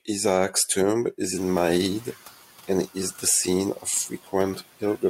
Isaaq's tomb is in Maydh, and is the scene of frequent